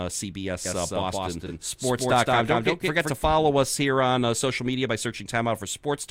uh, CBS Boston Sports.com. Don't get forget to follow us here on social media by searching Time Out for Sports